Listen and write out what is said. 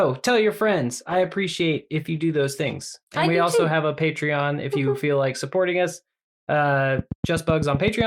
Tell your friends. I appreciate if you do those things. And I we also too. have a Patreon if you mm-hmm. feel like supporting us. Uh, just Bugs on Patreon,